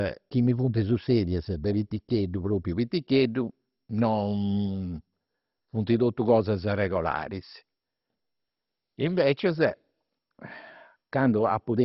sussedias de piticheddu, propriu piticheddu, non funt totus cosas regolaris. Invecias candu apu